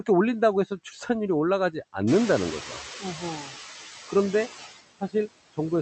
그렇게 올린다고 해서 출산율이 올라가지 않는다는 거죠. 어허. 그런데 사실 정부에서는